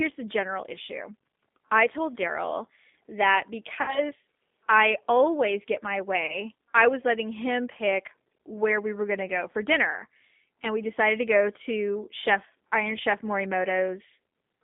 here's the general issue. I told Daryl that because I always get my way, I was letting him pick where we were going to go for dinner. And we decided to go to Chef Iron Chef Morimoto's